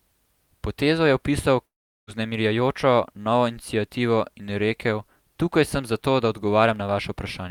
Potezo je opisal "vznemirjajočo novo iniciativo" in rekel: "Tukaj sem zato, da odgovarjam na vaša vprašanja.